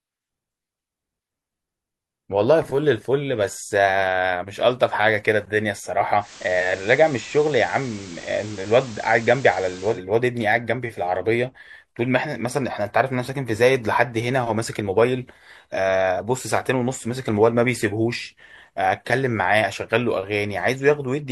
والله فل الفل بس آه، مش ألطف حاجة كده الدنيا الصراحة آه، راجع من الشغل يا عم آه، الواد قاعد جنبي على الواد ابني قاعد جنبي في العربية طول ما احنا مثلا احنا انت عارف ان انا ساكن في زايد لحد هنا هو ماسك الموبايل آه، بص ساعتين ونص ماسك الموبايل ما بيسيبهوش آه، اتكلم معاه اشغل له اغاني عايزه ياخده ويدي